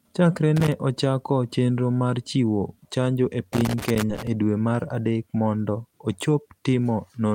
chakre ne ochako chenro mar chiwo chanjo e piny Kenya e dwe mar adek mondo ochop timo